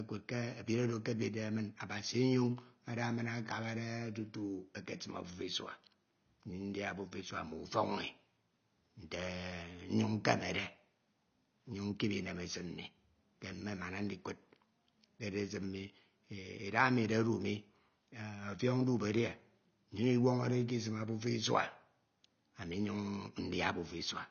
ebid oro ekebidde min Abasi enyoñ ada min akabade tutu ekesim abufa isua ami ndia abufa isua ma ufok nñi nte nnyuñ nkemede nyañ nkip inemesid mmi ke mmemana ndikud edesim mi idahaemi idedu mi eeh ofiọñ duo edie nnyin inyañ iwọñọde ikisim abufa isua ami nnyañ ndia abufa isua